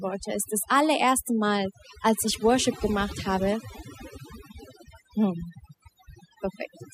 wollte, ist das allererste Mal, als ich Worship gemacht habe. Hm, perfekte